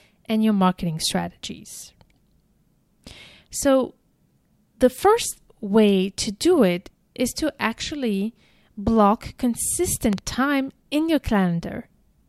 and your marketing strategies. So, the first way to do it is to actually block consistent time in your calendar.